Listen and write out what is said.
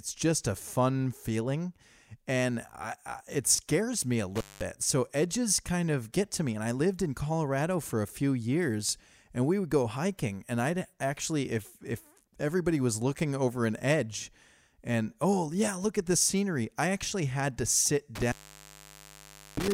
just a fun feeling. And I, I, it scares me a little bit. So edges kind of get to me. And I lived in Colorado for a few years and we would go hiking. And I'd actually, if, if everybody was looking over an edge, and oh yeah look at this scenery i actually had to sit weird